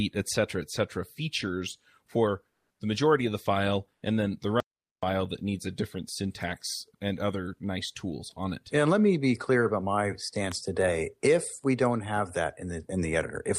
et cetera, et cetera features for the majority of the file and then the rest file that needs a different syntax and other nice tools on it. And let me be clear about my stance today. If we don't have that in the in the editor, if